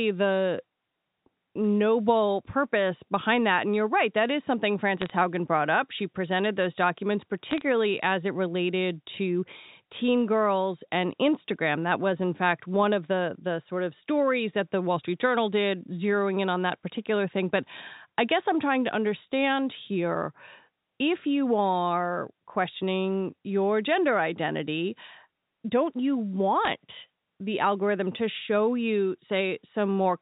the noble purpose behind that. And you're right, that is something Frances Haugen brought up. She presented those documents, particularly as it related to teen girls and Instagram. That was, in fact, one of the the sort of stories that the Wall Street Journal did, zeroing in on that particular thing. But I guess I'm trying to understand here if you are questioning your gender identity, don't you want the algorithm to show you say some more